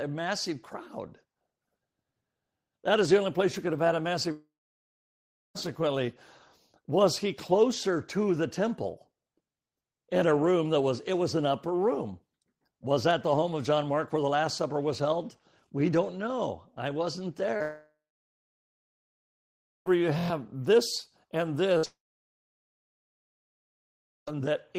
a massive crowd. That is the only place you could have had a massive consequently, was he closer to the temple in a room that was, it was an upper room. Was that the home of John Mark where the Last Supper was held? We don't know. I wasn't there. you have this and this, that